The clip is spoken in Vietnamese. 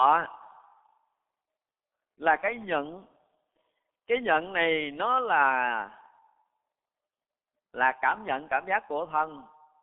thọ là cái nhận cái nhận này nó là là cảm nhận cảm giác của thân